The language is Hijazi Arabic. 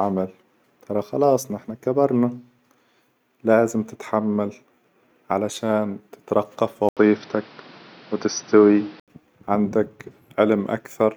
العمل ترى خلاص نحنا كبرنا، لازم تتحمل علشان تترقى في وظيفتك، وتستوي عندك علم أكثر،